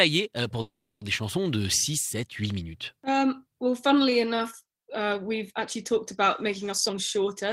taillé euh, pour des chansons de 6, 7, 8 minutes um, Well, enough, uh, we've actually talked about making our songs shorter